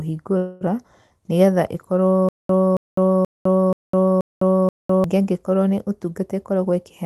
kũhingũra, nĩgetha ĩkorwo tarĩngĩ angĩkorwo nĩ ũtũngata ĩkoragwo ĩkĩheana